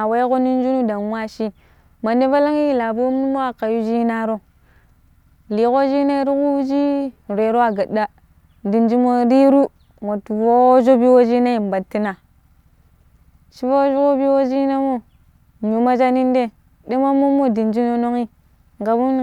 weƙo nin juna dan wa shi mandi balang i labonimo akayi shinaro liƙo shina tuƙo wuji ti reira wo gadda dinji mo watu reru watu fojon wa shinai battina shi fujugobino shina mo ni yi wo maja nindai dima wunmo dinji na noi kabun ni